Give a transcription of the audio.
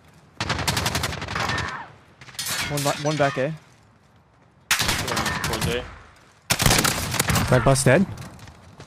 One, one back A towards A. Back bus dead.